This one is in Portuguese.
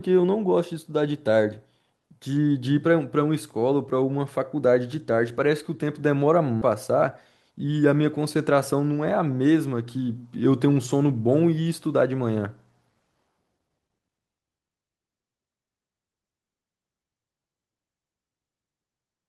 que eu não gosto de estudar de tarde. De, de ir para para uma escola ou para uma faculdade de tarde. Parece que o tempo demora mais passar e a minha concentração não é a mesma que eu ter um sono bom e estudar de manhã.